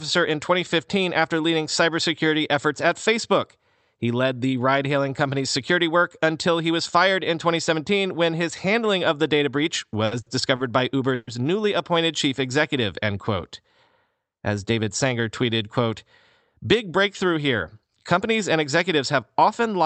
officer in 2015 after leading cybersecurity efforts at Facebook. He led the ride hailing company's security work until he was fired in 2017 when his handling of the data breach was discovered by Uber's newly appointed chief executive, end quote. As David Sanger tweeted, quote, Big breakthrough here. Companies and executives have often